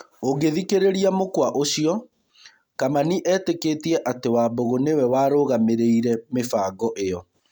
ũngĩthikĩrĩria mũkwa ũcio, Kamani etĩkĩtie atĩ Wambũgũnĩwe warũgamĩrĩire mĩbango ĩo.